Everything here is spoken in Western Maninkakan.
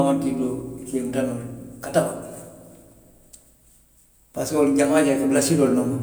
maamaŋ tilibiloo. i ka i muta noo le katabakeparisiko wolu jamaa jamaa i ka bulasiloolu le nooma.